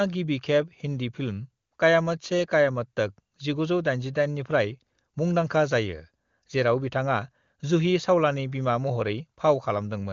गिबि खेब हिंदी फिल्म क़यामत से क़यामत तक (1988) निफ्राय मुंदांखा जायो, जेराव बिथाङा जूही चावलानि बिमा महरै फाव खालामदोंमोन।"